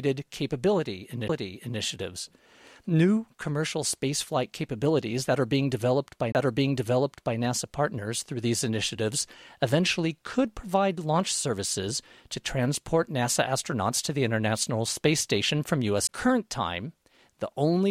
Capability Initiatives. New commercial spaceflight capabilities that are being developed by NASA partners through these initiatives eventually could provide launch services to transport NASA astronauts to the International Space Station from U.S. current time, the only